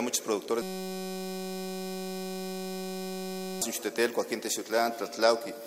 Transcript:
muchos productores más en Chutetelco, aquí en Teciutlán, Tlatlauqui,